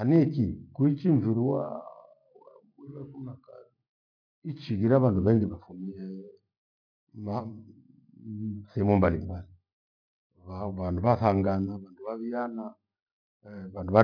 hanikii kuichi mfiri waaa- waigwere- wakumi na kawi ichighire vandu vengi vafumie mah- mmh- thehemu mbalimbali. Va- vandu vathangana vandu waviana, vandu